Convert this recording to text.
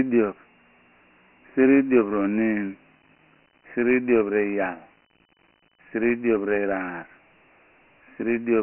siridioph r'ornin sindioph r'iyal, n r idioph r'iraar sirodioph